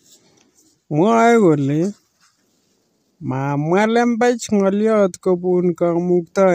Mwae kole mamwa lembech ngolyot kobun kamukataindet